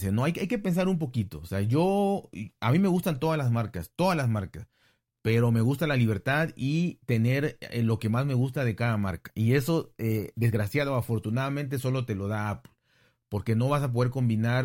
¿no? Hay, hay que pensar un poquito. O sea, yo, a mí me gustan todas las marcas, todas las marcas, pero me gusta la libertad y tener eh, lo que más me gusta de cada marca. Y eso, eh, desgraciado, afortunadamente, solo te lo da Apple porque no vas a poder combinar